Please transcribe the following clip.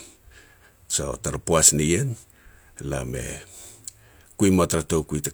So tara poaj ni ien, lam e kui moa tara toukui te